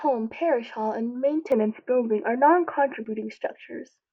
home, parish hall and maintenance building are non-contributing structures.